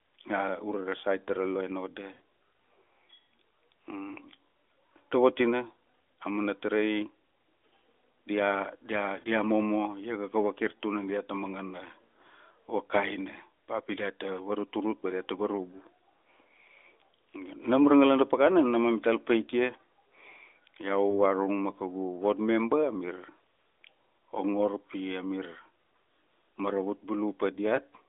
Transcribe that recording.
a ure ra sait tara lo en oda dovotina amana tarai dia dia dia momo iakaka vakir tuna diata mangana vakaina ba pi diata varurut ba diata varubu. Nam ra ngalana na pakana nam amital paitia iau varurung ma kaugu vod memba amir ongor pi amir maravut bulu pa diat.